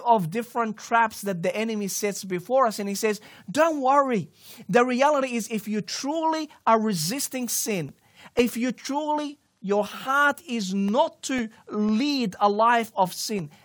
of different traps that the enemy sets before us. And he says, Don't worry. The reality is, if you truly are resisting sin, if you truly your heart is not to lead a life of sin.